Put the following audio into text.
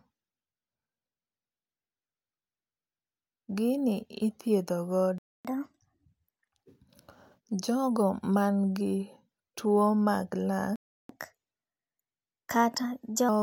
Gini ithiedho godo jogo man gi tuo mag lak, kata jogo